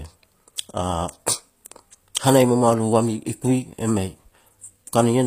hanai me moalo wami i kui, e mei. Kani ien